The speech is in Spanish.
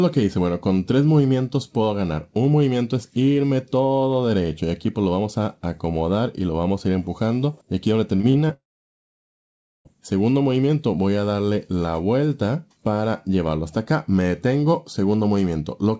lo que dice Bueno, con tres movimientos puedo ganar. Un movimiento es irme todo derecho y aquí pues lo vamos a acomodar y lo vamos a ir empujando. Y aquí donde termina Segundo movimiento, voy a darle la vuelta para llevarlo hasta acá. Me detengo, segundo movimiento. Lo